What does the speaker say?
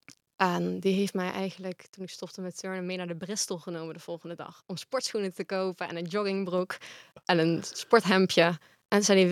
En die heeft mij eigenlijk, toen ik stopte met turnen, mee naar de Bristol genomen de volgende dag. Om sportschoenen te kopen en een joggingbroek en een sporthemdje. En toen zei